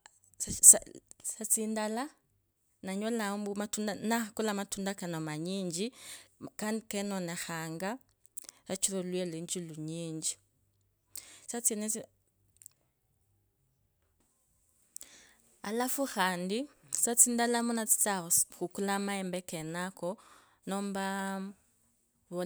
tsisaa tsindala nanyolanga mbuu, matau nukha kula matunda kano kandi kenonakhanga sichira oluya nulinyinji saa tsenonzo. alafu khandi tsisaa tsindala lwandatsitsanga khukula maembe kenako